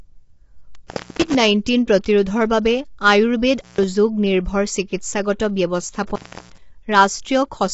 nineteen প্ৰতিৰোধৰ বাবে আয়ুৰ্বেদ আৰু যোগ নিৰ্ভৰ চিকিৎসাগত ব্যৱস্থাপনাৰ ৰাষ্ট্ৰীয়